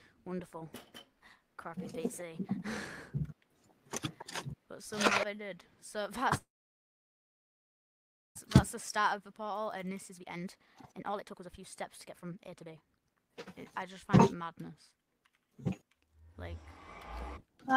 wonderful crappy PC. but somehow they did. So that's that's the start of the portal and this is the end. And all it took was a few steps to get from A to B. It, I just find it madness. Right,